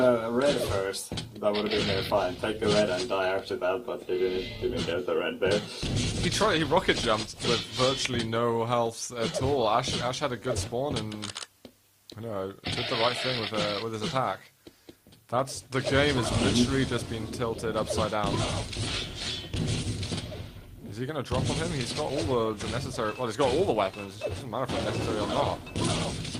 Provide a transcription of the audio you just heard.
the red first, that would have been fine. Take the red and die after that, but he didn't even get the red there. He tried. He rocket jumped with virtually no health at all. Ash, Ash had a good spawn and you know did the right thing with uh, with his attack. That's the game is literally just being tilted upside down. Is he gonna drop on him? He's got all the, the necessary. Well, he's got all the weapons. It doesn't matter if they're necessary or not.